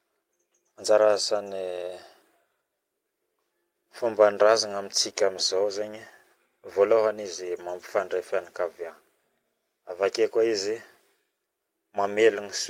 Anjara asany fombandrazagna amitsila amzao zaigny voalohany izy mampifandray fianakaviagna avakeo koa izy mamelo